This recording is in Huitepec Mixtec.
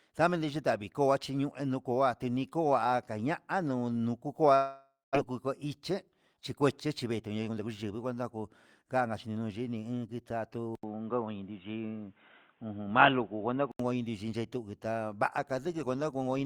nde ndamiyo chí kadii ko'o chinuan endoko'a tiniko'a ngaña'a anunuku ko'a yuku ku iyee xhikueche chingueche indevixhi chikuechi chinetoña ndevichingu kuenta ngu kada yinuini ini yatuu ndo inyii nuu malo koo ndonde nu iti yiye kutava'a kadikino inde ko